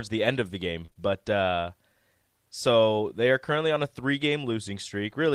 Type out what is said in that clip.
the end of the game, but uh, so they are currently on a three-game losing streak.